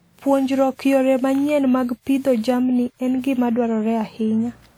Puonjruok yore manyien mag pidho jamni en gima dwarore ahinya.